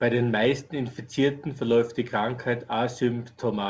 Bei den meisten Infizierten verläuft die Krankheit asymptomatisch.